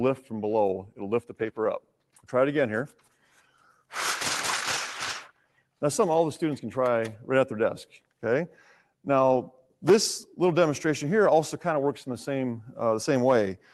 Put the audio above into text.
lift from below. It'll lift the paper up. We'll try it again here. That's something all the students can try right at their desk, okay? Now, this little demonstration here also kind of works in the same, uh, the same way.